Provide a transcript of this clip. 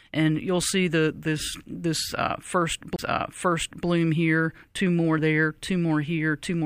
and you'll see the this this uh, first bloom here, two more there, two more here, two more